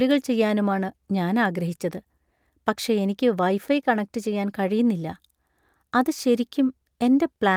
ചെയ്യാനുമാണ് ഞാൻ ആഗ്രഹിച്ചത്, പക്ഷേ എനിക്ക് വൈഫൈ കണക്റ്റുചെയ്യാൻ കഴിയുന്നില്ല, അത് ശരിക്കും എന്‍റെ